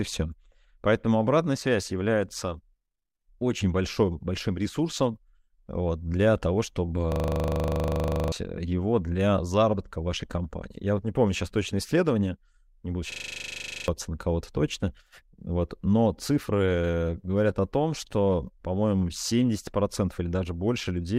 и все. Поэтому обратная связь является очень большой, большим ресурсом вот, для того, чтобы его для заработка вашей компании. Я вот не помню сейчас точное исследование, не буду сейчас ссылаться на кого-то точно, вот, но цифры говорят о том, что, по-моему, 70% или даже больше людей